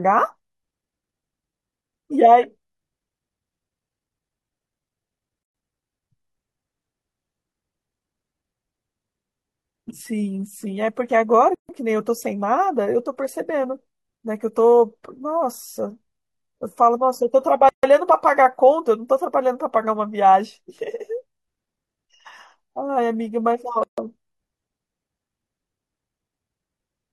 pagar. E aí, sim, sim, é porque agora que nem eu tô sem nada, eu tô percebendo, né, que eu tô, nossa, eu falo, nossa, eu tô trabalhando para pagar a conta, eu não tô trabalhando para pagar uma viagem. Ai, amiga, mas ó,